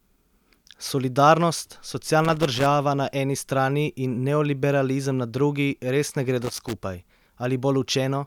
Solidarnost, socialna država na eni strani in neoliberalizem na drugi res ne gredo skupaj, ali bolj učeno,